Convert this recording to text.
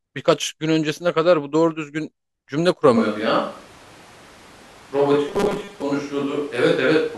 birkaç gün öncesine kadar bu doğru düzgün cümle kuramıyordu ya. Robotik robotik konuşuyordu. Evet evet çok